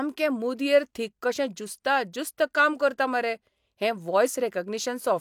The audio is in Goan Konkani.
सामकें मुदयेर थीक कशें ज्युस्ता ज्युस्त काम करता मरे हें व्हॉयस रॅकग्निशन